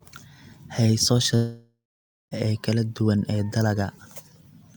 Hayso ee kala duwan ee dalagga.